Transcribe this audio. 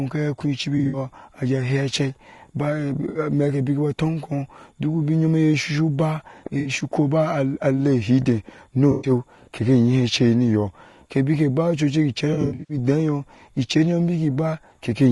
ka hya koŋ chibi yɔɔ na heche baya amɛke baba toŋ koŋ dɔɔku ubinyi su suba eyeh su su koba alehedin nutai keke ikehɛ̃ echeyir niyɔɔ abeke ba chuchum be dinyɔɔ keke